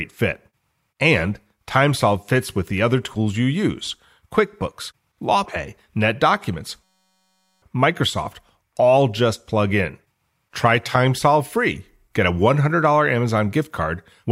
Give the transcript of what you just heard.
fit. And TimeSolve fits with the other tools you use QuickBooks, LawPay, NetDocuments, Microsoft, all just plug in. Try TimeSolve free Get a $100 Amazon gift card